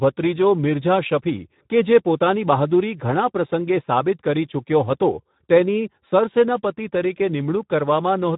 ભત્રીજો, મિર્ઝા શફી, કે જે પોતાની બહાદુરી ઘણા પ્રસંગે સાબિત કરી ચૂક્યો હતો, તેની સરસેનાપતિ તરીકે નિમણૂક કરવામાં